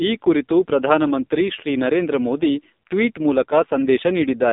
ಈ ಕುರಿತು ಪ್ರಧಾನಮಂತ್ರಿ ಶ್ರೀ ನರೇಂದ್ರ ಮೋದಿ ಟ್ವೀಟ್ ಮೂಲಕ ಸಂದೇಶ ನೀಡಿದ್ದಾರೆ.